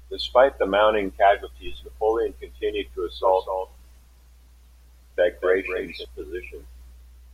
Despite the mounting casualties, Napoleon continued to assault Bagration's position.